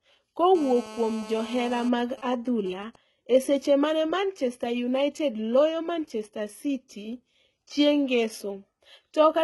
maching'kowuok kuom johera mag adhula e seche mane Manchester United loyo Manchester City chieng' ngeso, to